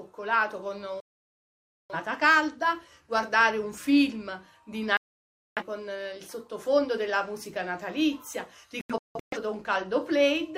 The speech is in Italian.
accoccolato con cioccolata calda, guardare un film di con eh, il sottofondo della musica natalizia, ricoperto da un caldo plaid